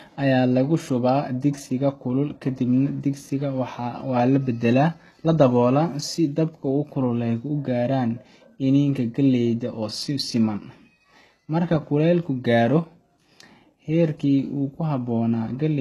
ayaa lagu shubaa digsiga kulul, kadibna digsiga waxaa la daboolaa si dabka iyo kulaylka u gaaraan iniinka galleyda si siman. Marka kulaylku gaaro heerkii ku habboonaa,